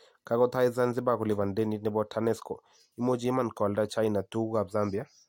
Kagotai zanzibar kolipan denit nebo TANESCO, imuchi iman koalda china ,tuguk ap zambia?